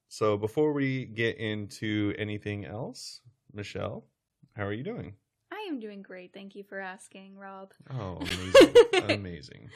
So before we get into anything else, Michelle, how are you doing? I am doing great. Thank you for asking, Rob. Oh, amazing. amazing.